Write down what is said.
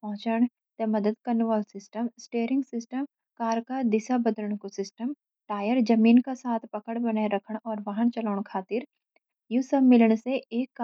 पहुँचन तैं मदद कन वालू सिस्टम। स्टीयरिंग सिस्टम - कार का दिशा बदलण कु सिस्टम। टायर - जमीन का साथ पकड़ बने राखण और वाहन चालोण खातिर। यूं सब मिलण से एक